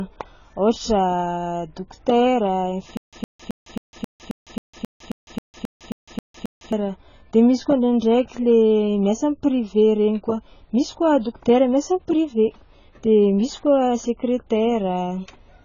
ôhatra dokotera, de misy koa ndraindraiky le miasa am'privé regny koa, misy koa dokotera miasa am'privé de misy koa sekretera.